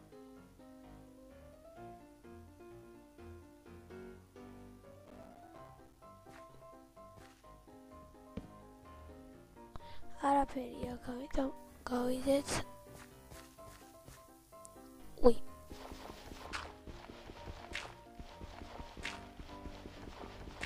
Ahora pediría cavidez. Uy.